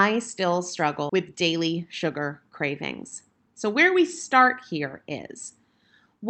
I still struggle with daily sugar cravings. So, where we start here is